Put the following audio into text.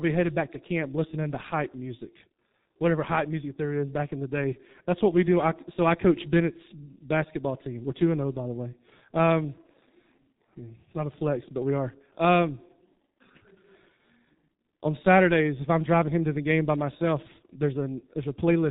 headed back to camp listening to hype music whatever hype music there is back in the day. That's what we do. I, so I coach Bennett's basketball team. We're 2 0, by the way. Um, I mean, not a flex, but we are. Um, on Saturdays, if I'm driving him to the game by myself, there's a, there's a playlist